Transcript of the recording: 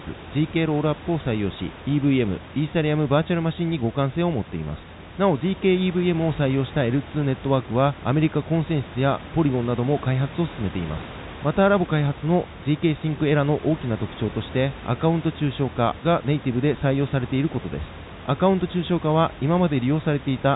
術 ZK ロールアップを採用し EVM、イーサリアムバーチャルマシンに互換性を持っています。なお ZKEVM を採用した L2 ネットワークはアメリカコンセンシスやポリゴンなども開発を進めています。また、ラボ開発の GK シンクエラの大きな特徴として、アカウント抽象化がネイティブで採用されていることです。アカウント抽象化は今まで利用されていた